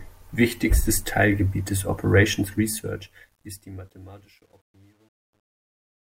Wichtigstes Teilgebiet des Operations Research ist die mathematische Optimierung, insb.